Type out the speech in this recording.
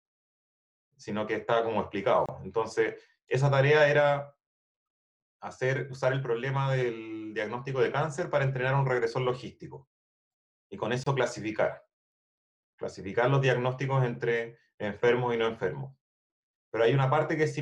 sino que está como explicado. Entonces, esa tarea era hacer, usar el problema del diagnóstico de cáncer para entrenar un regresor logístico y con eso clasificar. Clasificar los diagnósticos entre enfermos y no enfermos. Pero hay una parte que es